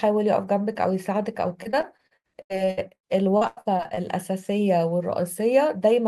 حاول يقف جنبك او يساعدك او كده آه، الوقفة الأساسية والرئيسية دايما